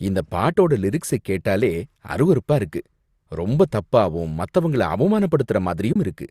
இந்த பாட்டோட லிரிக்ஸை கேட்டாலே அருவருப்பா இருக்கு. ரொம்ப தப்பாவும் மத்தவங்கள அவமானப்படுத்துற மாதிரியும் இருக்கு.